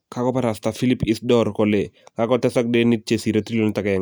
Kagobarasta philip isdor kole kagotesak denit chesire trillionit agenge.